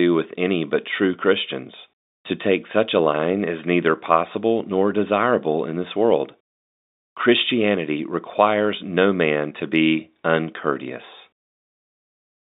do with any but true Christians. To take such a line is neither possible nor desirable in this world. Christianity requires no man to be uncourteous.